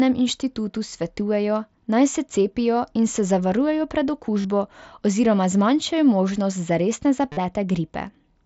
inštitutu svetujejo, naj se cepijo in se zavarujejo pred okužbo oziroma zmanjšajo možnost za resne zaplete gripe.